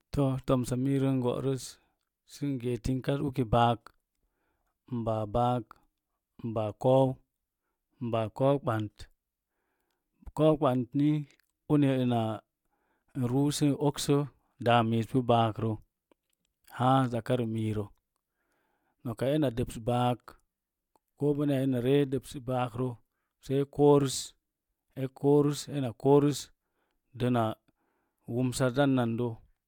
Samiirə n go'rəs sən gee tinkai usi baak m babaak m baa kou ɓant kou ɓant ni ina uni n ru sə n okso daa miiz pu baakrə haa zakarə miirə noka ena dobs baak ko bəna ya ena ree dobsək baakrə se e korəs ena korəs dəna wumsa zan nandə